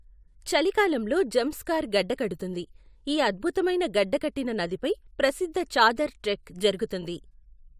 చలికాలంలో జంస్కార్ గడ్డకడుతుంది, ఈ అద్భుతమైన గడ్డకట్టిన నదిపై ప్రసిద్ధ చాదర్ ట్రెక్ జరుగుతుంది.